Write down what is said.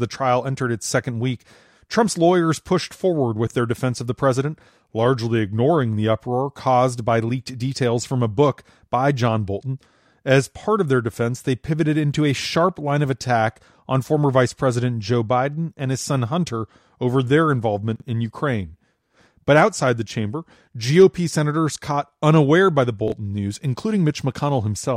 the trial entered its second week, Trump's lawyers pushed forward with their defense of the president, largely ignoring the uproar caused by leaked details from a book by John Bolton. As part of their defense, they pivoted into a sharp line of attack on former Vice President Joe Biden and his son Hunter over their involvement in Ukraine. But outside the chamber, GOP senators caught unaware by the Bolton news, including Mitch McConnell himself,